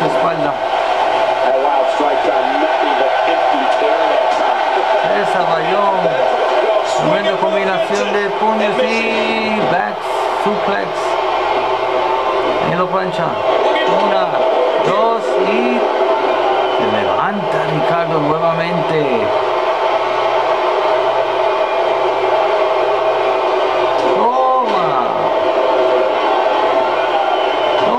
su espalda. Esa Su Tremenda combinación de puños y back suplex. Y lo plancha. Una, dos y se levanta Ricardo nuevamente.